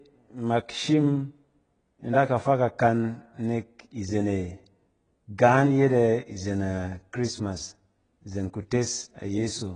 imak shim ni ra kafa kakan, izen e gan yet izen a krismas, izen kutes,